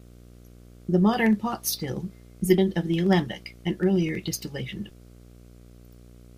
The modern pot still is a descendant of the alembic, an earlier distillation